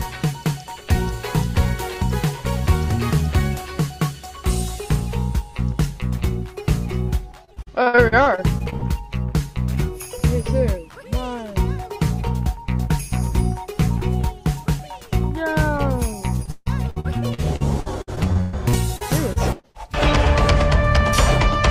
we are.